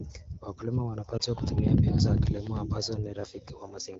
Wakulima wanapaswa kutumia mbinu za kilimo ambazo ni rafiki wa mazingira.